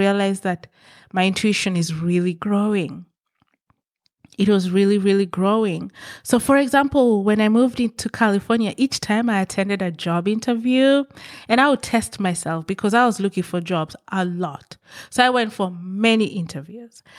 realized that my intuition is really growing it was really, really growing. So, for example, when I moved into California, each time I attended a job interview and I would test myself because I was looking for jobs a lot. So, I went for many interviews.